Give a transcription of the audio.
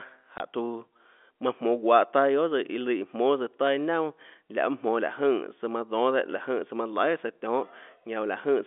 jánhå tuã manã jmonå guahã taâ guiohà tsøã iã lùã iã jmónâ tsøã taâ iâ naunà lahê mønâ jmonå láhå jønè søã manã dónâ dehâ láhå jønè søã manã laihà søã tionhâ ñanã oå láå jønè